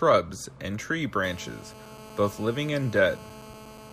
shrubs, and tree branches, both living and dead.